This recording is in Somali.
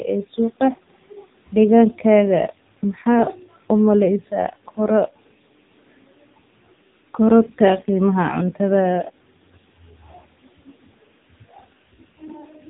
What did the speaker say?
ee suqa deegaankaaga maxa u malesa korodhka qimaha cuntada